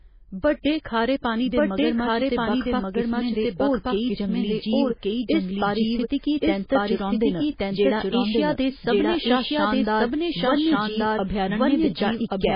बड्डे खारे पानी दे मगरमच्छ ते बक्ख बक्ख किस्में दे होर केई जंगली जीव इस पारिस्थितिकी तैंतर च रौंह्‌‌‌दे न, जेह्‌‌ड़ा एशिया दे सभनें शा शानदार वन्यजीव अभयारण्यें बिच्चा इक ऐ।